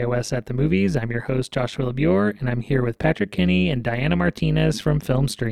at the Movies. I'm your host, Joshua LeBure, and I'm here with Patrick Kinney and Diana Martinez from Film